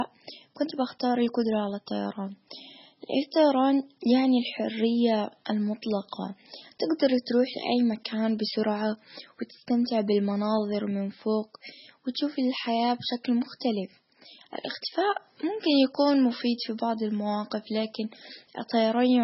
كنت بختار القدرة على الطيران يعني الحرية المطلقة تجدر تروح لاي مكان بسرعة وتسمتع بالمناظر من فوق وتشوف الحياة بشكل مختلف الاختفاء ممكن يكون مفيد في بعض المواقف لكن الطيران